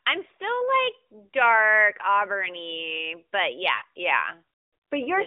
i'm still like dark auburny but yeah yeah but you're